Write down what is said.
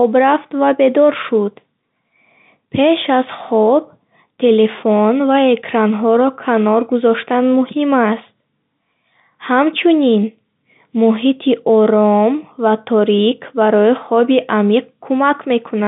рафт ва бедор шуд. Пеш аз хоб телефон ва экранҳоро канор гузоштан муҳим аст. Ҳамчунин, муҳити ором ва торик барои хоби амиқ кӯмак мекунад.